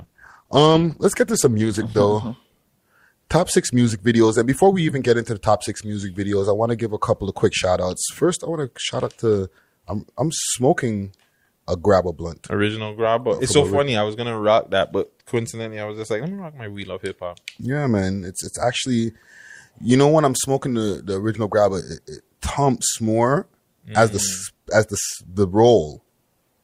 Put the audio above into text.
Um, let's get to some music though. top six music videos, and before we even get into the top six music videos, I want to give a couple of quick shout outs. First, I want to shout out to I'm I'm smoking a grabba blunt. Original grabba. It's so funny. I was gonna rock that, but coincidentally, I was just like, let me rock my We Love Hip Hop. Yeah, man. It's it's actually, you know, when I'm smoking the, the original grabba, it, it thumps more mm. as the mm. as the the roll